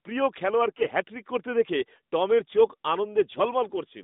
প্রিয় খেলোয়াড়কে হ্যাটট্রিক করতে দেখে টমের চোখ আনন্দে ঝলমল করছিল।